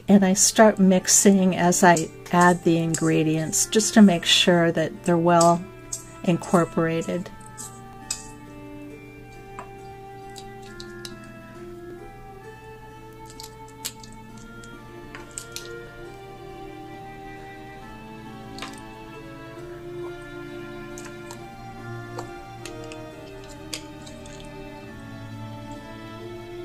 and I start mixing as I add the ingredients just to make sure that they're well incorporated.